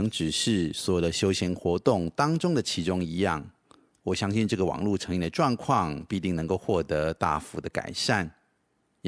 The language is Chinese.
只是所有的休闲活动当中的其中一样，我相信这个网络成瘾的状况必定能够获得大幅的改善，也